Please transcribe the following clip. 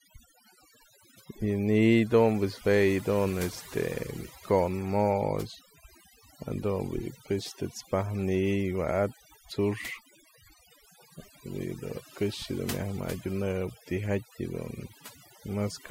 Yë ni'iy dunpa'a pues jue yë dun este bi'i ko'on moch jadun bi'i këxë të'ëts pajk ni'iy wa'ad tsu'uxkë bi'i do këxë myamëadyu'unep tijatyë jadun mas